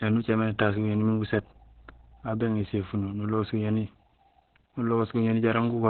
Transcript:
Néni ucaméén étaas guñéni min guséét, aw béŋa éséfuno, nubojéén guñéni maal nuŋaar éséfuno nulogoos guñéni jaraam gugoor,